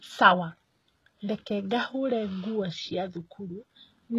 sawa, reke ngahũre nguo cia thukuru